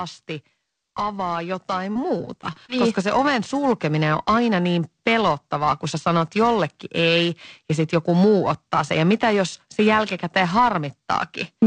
– avaa jotain muuta. Niin. Koska se oven sulkeminen on aina niin pelottavaa, kun sä sanot jollekin ei ja sitten joku muu ottaa se. Ja mitä jos se jälkikäteen harmittaakin?